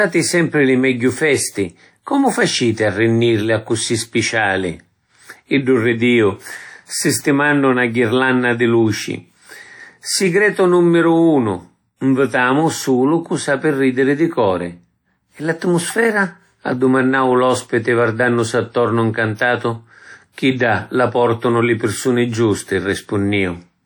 sempri li megghiu festi. Comu faciti a rinnilli accussì spiciali? Iddu ridiu, sistimannu na ghirlanna di luci. “Sigreto nummiru unu: nvitamu sulu cu sapi ridiri di cori.” “E l’attimusfera?” addumannau l’ospiti, vardannusi attornu ncantatu. “Chidda la portanu li pirsuni giusti” rispunnniu.